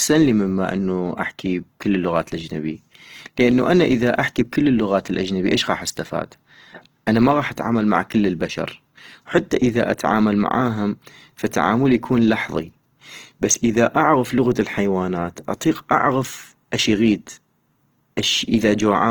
،احسنلي مما احكي بكل اللغات الاجنبيي - لانو انا اذا احكي بكل اللغات الاجنبيي اش غاح استفاد؟! انا ما غاح اتعامل مع كل البشر ، حتى اذا اتعامل معاهم فتعاملي يكون لحظي، بس اذا اعغف لغة الحيوانات اطيق اعغف اش يغيد اش- اذا جوعان